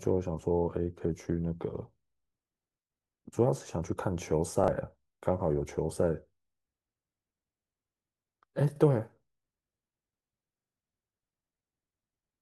就想说，哎，可以去那个。主要是想去看球赛啊，刚好有球赛。哎，对